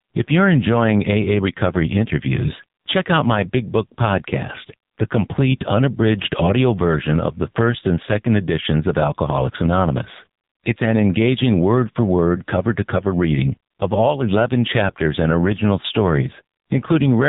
if you're enjoying AA Recovery interviews, check out my Big Book podcast, the complete unabridged audio version of the first and second editions of Alcoholics Anonymous. It's an engaging word for word, cover to cover reading of all 11 chapters and original stories, including rare